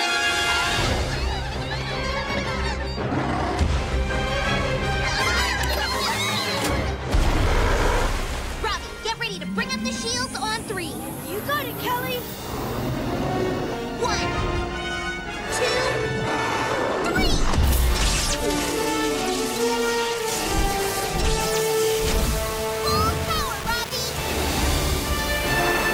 Wheels on three. You got it, Kelly. One, two, three.